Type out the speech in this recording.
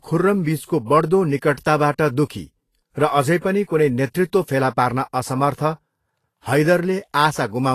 खुर्रम बिचको बढ्दो निकटताबाट दुखी, र अझै पनि कुनै नेतृत्व फेला पार्न असमर्थ, हैदरले आशा गुमाउन